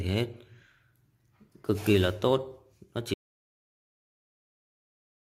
hết cực kỳ là tốt nó chỉ